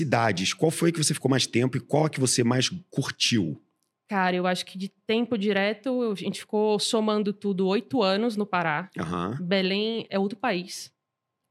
cidades, qual foi que você ficou mais tempo e qual a que você mais curtiu? Cara, eu acho que de tempo direto, a gente ficou somando tudo oito anos no Pará. Uhum. Belém é outro país.